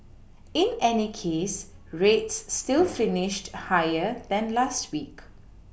in any case rates still finished higher than last week